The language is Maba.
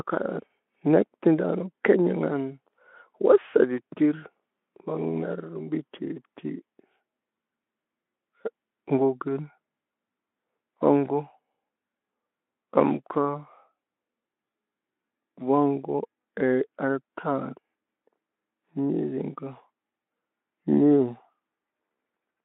takalan nek tindaanu ken̰eŋan wasa dittir naŋ nar mbitee ti, «Hesitation» waŋgu eey artaani, n̰ee